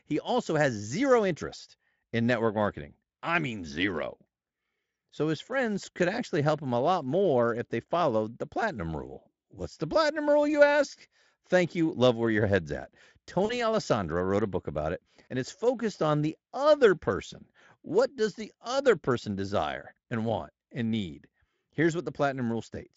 He also has zero interest in network marketing. I mean, zero. So his friends could actually help him a lot more if they followed the platinum rule. What's the platinum rule, you ask? Thank you, love where your head's at. Tony Alessandra wrote a book about it, and it's focused on the other person. What does the other person desire and want and need? Here's what the platinum rule states